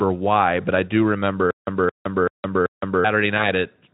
why, but I do remember Saturday night at